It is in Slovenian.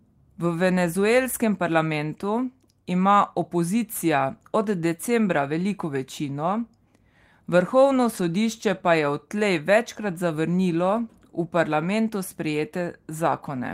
V venezuelskem parlamentu ima opozicija od decembra veliko večino, vrhovno sodišče pa je odtlej večkrat zavrnilo v parlamentu sprejete zakone.